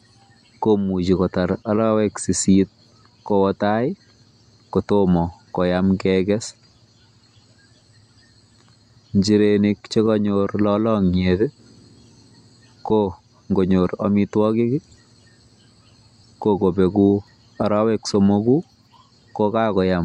komuche kotar arawek sisit kootai kotoma keges, njirenik chekonyor lolongyet ii ko ngonyor omitwogik ii ko kobegu arawek somogu ko kagoyam